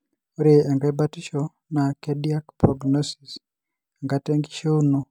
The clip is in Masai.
ore enkae batisho na kediak prognosis(enkata enkishiuno)